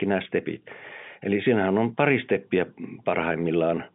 nämä stepit. Eli siinähän on pari steppiä parhaimmillaan –